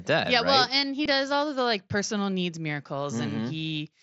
dead. Yeah. Right? Well, and he does all of the like personal needs miracles, mm-hmm. and he,